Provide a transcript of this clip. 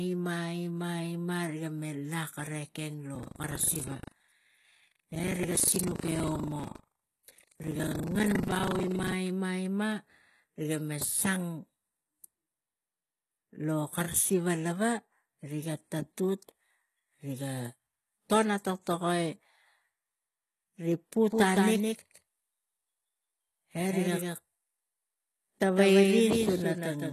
ima, ima, ima, riga me lak kara ekeng lo siva e riga sinuk e omo riga ngen bau, ima, ima, ima, riga me sang lo kara siva riga tatut riga tung atag tagai. Ri pu tanik, e riga tavai ri suna tang